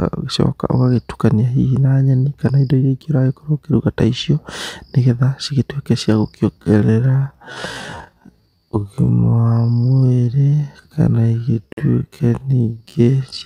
ũgacoka ũgagĩtukania hihi na nyeni kana indo iria ingĩ ũragĩkorwo ũgĩkĩruga ta icio. Nĩ getha cigĩtuĩke ciagũkĩongerera ũgima wa mwĩrĩ, kana igĩtuĩke ninge